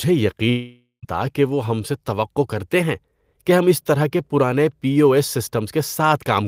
یقین آتا کہ وہ ہم سے توقع کرتے ہیں کہ ہم اس طرح کے پرانے پی او ایس سسٹمز کے ساتھ کام